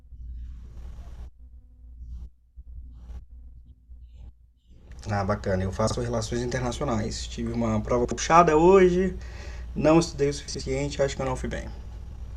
Ah, bacana. Eu faço relações internacionais. Tive uma prova puxada hoje, não estudei o suficiente, acho que eu não fui bem.